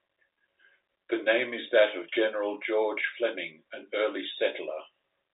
The name is that of General George Fleming, an early settler.